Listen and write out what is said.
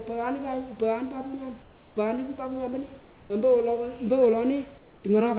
poghunukuyai kayu poghanu paponyan ipoghanun paponyan mpone mpowolo ku mpowole le tunyorukanu